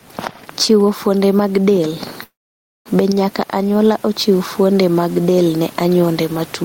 Chiwo fuonde mag del: Be nyaka anyuola ochiw fuonde mag del ne anyuonde matuwo?